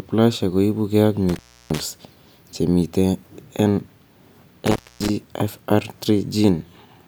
Achondroplasia ko ipuge ag chemiten en FGFR3 gene.